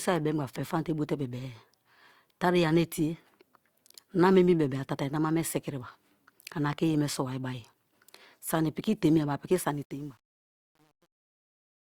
soiye mengba fefamate bote-e, teriye ane tiye, nama emi bebe-e a tari namame sikiwa ane ake yeme sobai bo ayi sani piki temiebe-e a piri sani temiba ane a piki